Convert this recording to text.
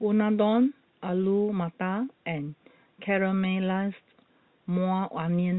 Unadon Alu Matar and Caramelized Maui Onion